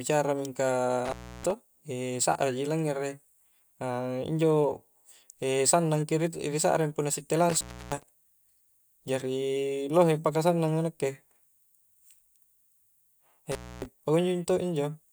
sipakbicara mingka sakra ji ri langngere, injo sannang ki ri sakring punna sitte lansgung jari lohe paka sannnang a nakke, pakunnjo mintodo injo.